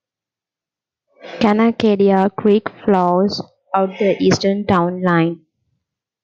Canacadea Creek flows out the eastern town line.